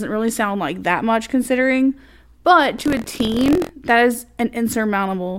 really sound like that much considering, but to a teen, that is an insurmountable